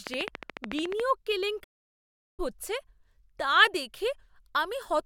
যে বিনিয়োগ কেলেঙ্কারির হচ্ছে তা দেখে আমি